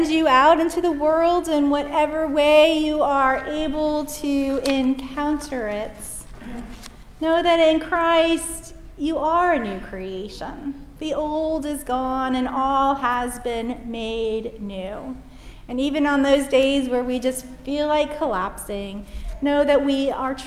you out into the world in whatever way you are able to encounter it. Know that in Christ you are a new creation. The old is gone and all has been made new. And even on those days where we just feel like collapsing, know that we are